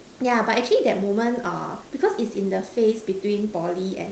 yeah but actually that moment err because it's in the phase between Poly and